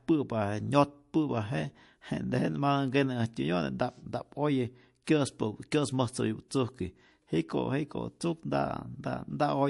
yajpä'pa, nyotpäpa, je je tejenä matä nkene äjtyä yo'te nta'p nta'p oye, kyä'späu'p kyä'smäjtzäyup tzujki, jiko jiko tzuk nta nta nta oye